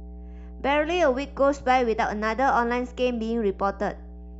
barely a week goes by without another online scam being reported